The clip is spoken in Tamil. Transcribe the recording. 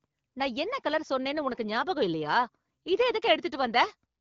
நான் என்ன கலர் சொன்னேன்னு உனக்கு ஞாபகம் இல்லையா? இத எதுக்கு எடுத்துட்டு வந்த?